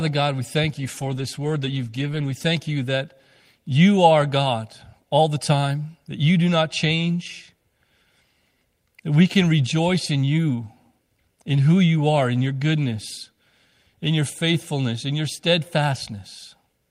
God, we thank you for this word that you've given. We thank you that you are God all the time, that you do not change, that we can rejoice in you, in who you are, in your goodness, in your faithfulness, in your steadfastness.